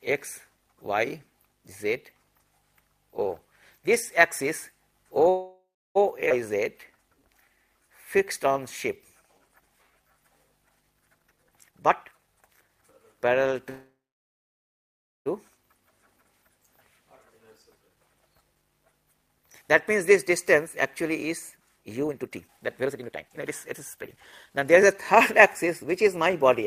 x y Z O. This axis O X Y Z fixed on ship but parallel to that means this distance actually is u into t that velocity into time you know it is it is spreading now there is a third axis which is my body